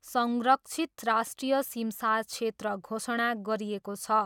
संरक्षित राष्ट्रिय सिमसार क्षेत्र घोषणा गरिेएको छ।